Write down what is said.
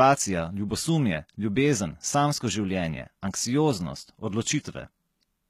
motivacija, ljubosumje, ljubezen, samsko življenje, anksioznost, odločitve ...